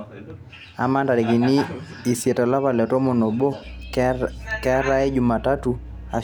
amaa ntarikini isiet olapa le tomon oobo keetae jumatatu